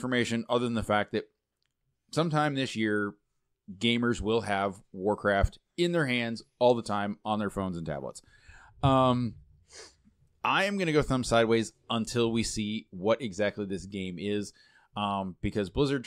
information other than the fact that sometime this year, gamers will have Warcraft in their hands all the time on their phones and tablets. Um, I am going to go thumb sideways until we see what exactly this game is, um, because Blizzard